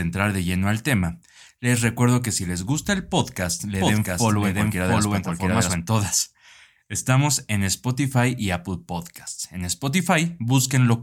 entrar de lleno al tema, les recuerdo que si les gusta el podcast, le den follow en cualquiera de las plataformas o en todas. Estamos en Spotify y Apple Podcasts. En Spotify búsquenlo